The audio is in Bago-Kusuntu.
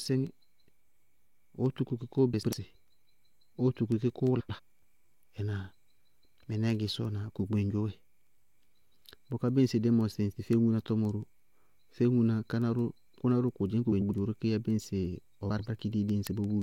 sɩŋɩ, ɔɔ tukú kɩ kʋʋ bɩrɩsɩ, ɔɔ tukú kɩ kʋʋ la. Ŋnáa? Mɩnɛɛ gɩsɔɔ na kʋ gbeŋdzoó dzɛ. Bʋká bɩɩ ŋsɩ dɩ mʋsɩ féŋuná tɔmɔ ró, féŋuná káná ró kʋná ró, kʋ dzɩñ kʋ gbeŋdzoo ró kééyá bɩɩ ŋsɩ ɔ várɩ kɩ deyi deyi ŋsɩbɔɔ bʋ